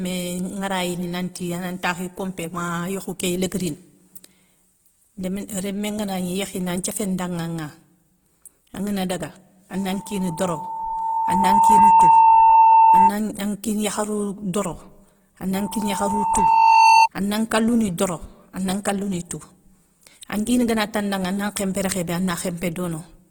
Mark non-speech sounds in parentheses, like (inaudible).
lémé nŋarayini nanti ana ntakhi kompé ma yokhou key léguérini, lémén, rémé ngana gnani yékhini anthiéféné danŋa ŋa, angana daga ana kina doro, ana kina tou, (hesitation) ana kina yakharou doro ana kina yakharou tou, ana nkalou ni doro, ana nkalou ni tou. An kina ngana ta nda ŋa ana khémpé rékhébé ana khémpé dono,